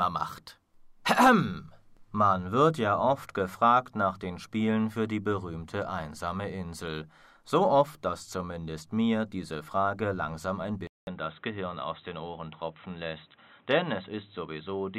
macht. Ahem. Man wird ja oft gefragt nach den Spielen für die berühmte einsame Insel. So oft, dass zumindest mir diese Frage langsam ein bisschen das Gehirn aus den Ohren tropfen lässt. Denn es ist sowieso